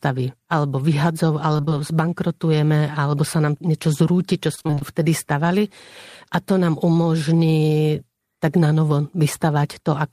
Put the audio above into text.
zastaví. Alebo vyhadzov, alebo zbankrotujeme, alebo sa nám niečo zrúti, čo sme dovtedy stavali. A to nám umožní tak na novo vystavať to, ako